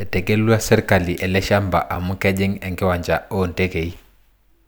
Etegelua serkali ele shamba amu kejing enkiwanja oo ntekei.